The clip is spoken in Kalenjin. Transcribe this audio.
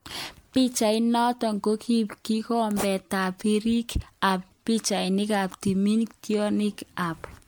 Pichait noton kokiib kikobet tab biriik kap pichainik ab timin tiokyik ka